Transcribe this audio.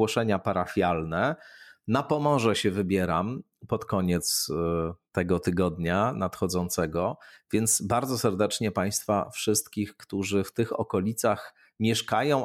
ogłoszenia parafialne. Na Pomorze się wybieram pod koniec e, tego tygodnia nadchodzącego, więc bardzo serdecznie Państwa wszystkich, którzy w tych okolicach mieszkają